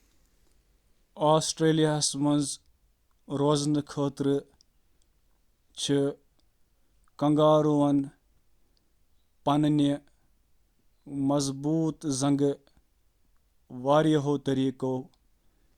kangaroo سٕنٛدۍ طاقتور پٔتمہِ زنٛگہٕ چھِ تِمن آسٹریلیاہَس منٛز واریٛاہ طریقو سۭتۍ زندٕ